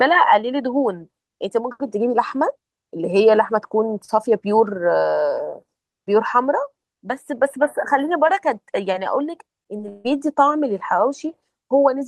فلا قللي دهون انت ممكن تجيبي لحمه اللي هي لحمه تكون صافيه بيور آه، بيور حمراء بس بس بس خليني بركه يعني اقول لك ان بيدي طعم للحواوشي هو نسبه